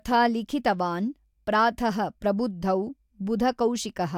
ತಥಾ ಲಿಖಿತವಾನ್ ಪ್ರಾತಃ ಪ್ರಬುದ್ಧೌ ಬುಧಕೌಶಿಕಃ।